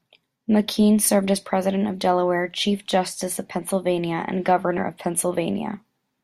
McKean served as President of Delaware, Chief Justice of Pennsylvania, and Governor of Pennsylvania.